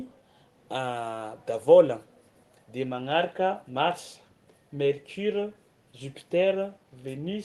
davôlagna de magnaraka Mars, Mercure, Jupiter, Venus,